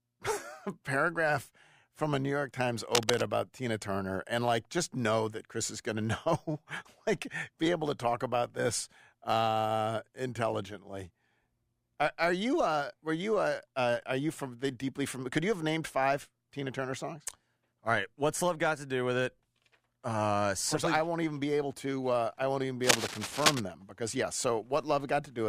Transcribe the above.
paragraph from a New York Times obit about Tina Turner and like just know that Chris is going to know, like be able to talk about this uh, intelligently. Are, are you? Uh, were you? Uh, uh, are you from the deeply from? Could you have named five Tina Turner songs? All right, what's love got to do with it? Uh, I won't even be able to. Uh, I won't even be able to confirm them because yes. So what love got to do